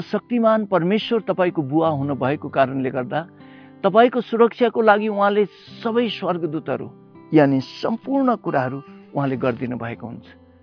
सर्वशक्तिमान परमेश्वर तपाईँको बुवा हुनुभएको कारणले गर्दा तपाईँको सुरक्षाको लागि उहाँले सबै स्वर्गदूतहरू यानि सम्पूर्ण कुराहरू उहाँले गरिदिनु भएको हुन्छ